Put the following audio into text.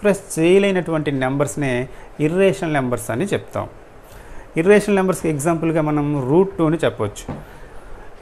express చేయలేనటువంటి నెంబర్స్నే irrational numbers అని చెప్తాం ఇర్రేషనల్ నెంబర్స్కి ఎగ్జాంపుల్గా మనం రూట్ టూని చెప్పవచ్చు